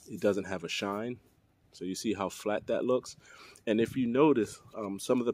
It doesn't have a shine. So you see how flat that looks. And if you notice, um, some of the